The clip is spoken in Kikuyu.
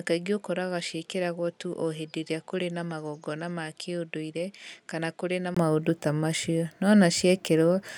kaingĩ ũkoraga ciĩkĩragwo tu o hĩndĩ ĩrĩa kũrĩ na magongona ma kĩũndũire, kana kũrĩ na maũndũ ta macio. No ona ciekĩrwo,